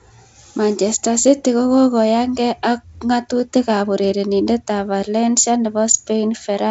(Evening Standard) Manchester City kokoyanke ak ngatutik ab urerenindet ab Valencia nebo Spain Ferran